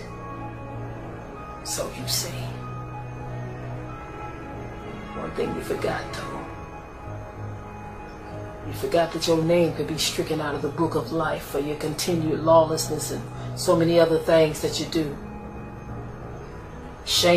So you say. One thing you forgot though. You forgot that your name could be stricken out of the book of life for your continued lawlessness and so many other things that you do. Shame